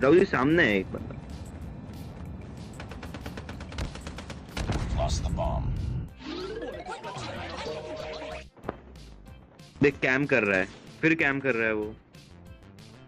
W सामने है एक बंदा देख कैम कर रहा है फिर कैम कर रहा है वो